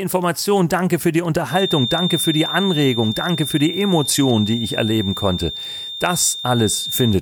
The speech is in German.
Information, danke für die Unterhaltung, danke für die Anregung, danke für die Emotion, die ich erleben konnte. Das alles findet